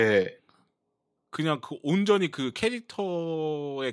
예. 그냥 그 온전히 그 캐릭터의